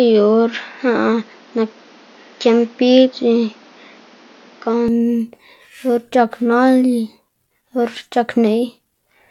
y yu or nak tiemb bidz y gan or c̲h̲ak nak y or c̲h̲ak neꞌy.